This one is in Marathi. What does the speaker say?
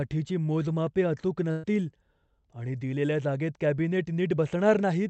मोजमापे अचूक नसतील आणि दिलेल्या जागेत कॅबिनेट नीट बसणार नाहीत